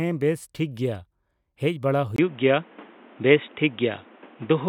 ᱦᱮᱸ ᱵᱮᱥ ᱴᱷᱤᱠᱜᱮᱭᱟ ᱦᱮᱡᱵᱟᱲᱟ ᱦᱩᱭᱩᱜ ᱜᱮᱭᱟ ᱵᱮᱥᱴᱷᱤᱠᱜᱮᱭᱟ